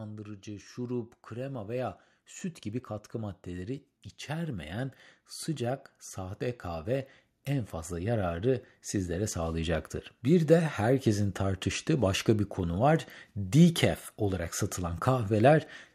tatlandırıcı, şurup, krema veya süt gibi katkı maddeleri içermeyen sıcak sahte kahve en fazla yararı sizlere sağlayacaktır. Bir de herkesin tartıştığı başka bir konu var. Decaf olarak satılan kahveler